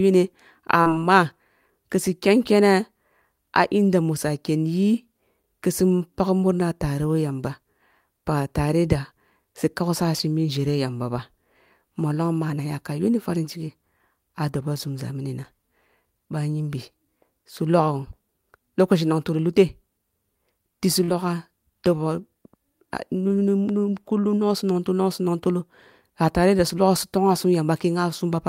yuni amma khisu ken ene a endamusa kenniyi khisu pag murna tare wo yamba ba tare da su kaysasum bi njere yamba ba, mollong manang ya ka yuni farin chiki a dobo zumȝa minina ъa yimbi su logowun lokochi nwong tulo tuko lute, ъi logha dobe kullum nono su nwong tulo, nono su nwong tulo ba tare da su logo su tagha sum yamba khi ghabi sum ba fa,